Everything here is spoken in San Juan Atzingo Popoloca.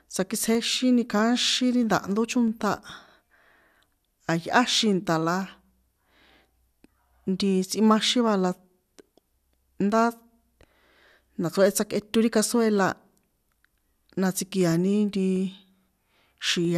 tsakitsjexíni kaíxin ri nda̱ hndó chónṭa, a̱ yꞌáxin nṭa̱ la nti tsꞌijmaxín va la, ndá nachrehe tsjakꞌeto ri casuela, na tsi̱ki̱ani nti, xi̱a